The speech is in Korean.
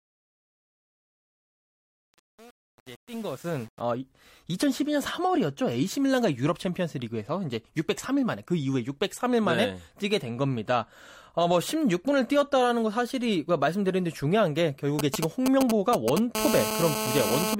뛰었는데 아스날의 유니폼을 입고 이제 뛴 것은 어, 2012년 3월이었죠. AC 밀란과 유럽 챔피언스 리그에서 이제 603일 만에 그 이후에 603일 만에 네. 뛰게 된 겁니다. 어, 뭐 16분을 뛰었다라는 거 사실이 그 말씀드리는데 중요한 게 결국에 지금 홍명보가 원톱에 그런 부재, 원톱에